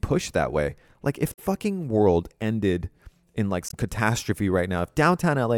pushed that way. Like if fucking world ended in like catastrophe right now, if downtown LA